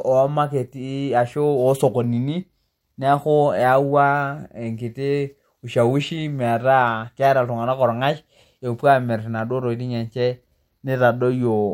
oomaketi ashu oo sokonini, naaku eawua enkiti wushaushi metaa keeta ltunganak olng'ash epuo aamir naduo tokitin enche neitadoiyo